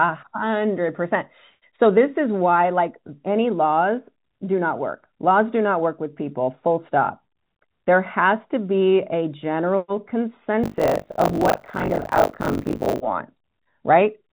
A hundred percent. So this is why like any laws do not work. Laws do not work with people, full stop there has to be a general consensus of what kind of outcome people want, right?